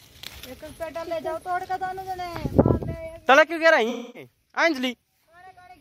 ले जाओ तोड़ का दोनों क्यों कह रही अंजलि